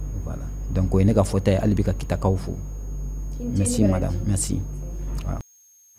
voilà donc o ye ka fɔta albi ka kitakaw Kaufu, merci madame merci